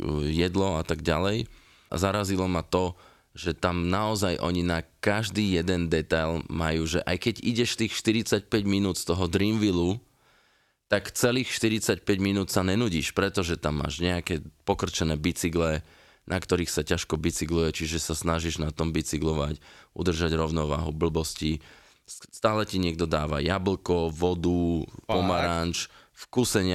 jedlo a tak ďalej. A zarazilo ma to, že tam naozaj oni na každý jeden detail majú, že aj keď ideš tých 45 minút z toho Dreamville, tak celých 45 minút sa nenudíš, pretože tam máš nejaké pokrčené bicykle, na ktorých sa ťažko bicykluje, čiže sa snažíš na tom bicyklovať, udržať rovnováhu blbosti. Stále ti niekto dáva jablko, vodu, pomaranč, v kuse